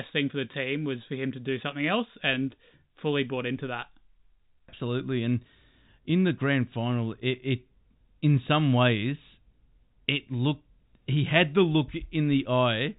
thing for the team was for him to do something else and fully bought into that. Absolutely. And in the grand final, it, it in some ways, it looked he had the look in the eye